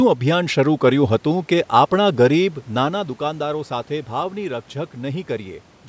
અભિયાન શરૂ કર્યું હતું કે આપણા ગરીબ, નાના દુકાનદારો સાથે ભાવની રકઝક નહીં કરીએ,